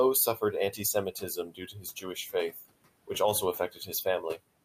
suffered Anti Semitism due to his Jewish faith, which also affected his family.